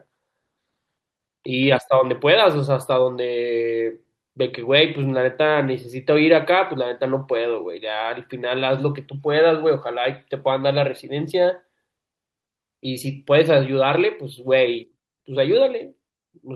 Y hasta donde puedas, o sea, hasta donde de que, güey, pues la neta necesito ir acá, pues la neta no puedo, güey. Ya al final haz lo que tú puedas, güey. Ojalá y te puedan dar la residencia. Y si puedes ayudarle, pues, güey, pues ayúdale. O